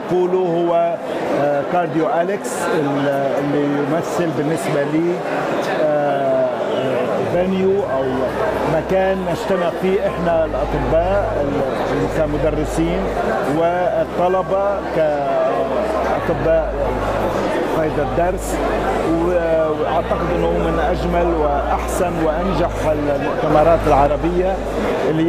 أقوله هو كارديو أليكس اللي يمثل بالنسبة لي فانيو او مكان نجتمع فيه احنا الاطباء كمدرسين والطلبه كاطباء هذا الدرس واعتقد انه من اجمل واحسن وانجح المؤتمرات العربيه اللي